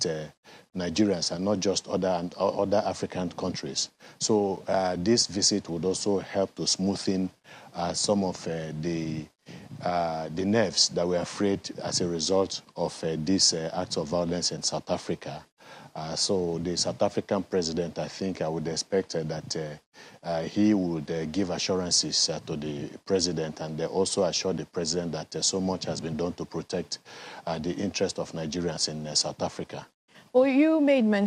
Nigerians and not just other and other African countries. So this visit would also help to smoothen some of the uh, the nerves that were afraid as a result of uh, these uh, acts of violence in South Africa. Uh, so the South African president, I think I would expect uh, that he would give assurances to the president and also assure the president that so much has been done to protect the interest of Nigerians in South Africa. Well, you made mention